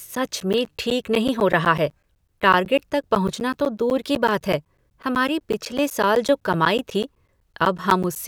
सच में ठीक नहीं हो रहा है! टार्गेट तक पहुंचना तो दूर की बात है, हमारी पिछले साल जो कमाई थी, अब हम उससे